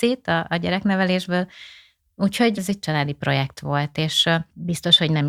a, a gyereknevelésből, Úgyhogy ez egy családi projekt volt, és biztos, hogy nem